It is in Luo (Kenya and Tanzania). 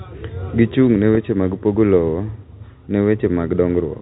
Gichung' ne weche mag pogo lowo ne weche mag dongruok.